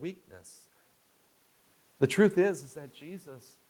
weakness. The truth is, is that Jesus